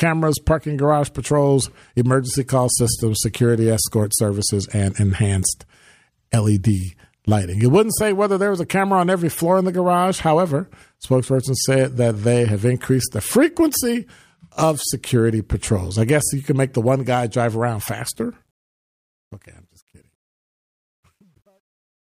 cameras, parking garage patrols, emergency call systems, security escort services, and enhanced LED lighting. It wouldn't say whether there was a camera on every floor in the garage. However, spokesperson said that they have increased the frequency of security patrols. I guess you can make the one guy drive around faster. Okay, I'm just kidding. but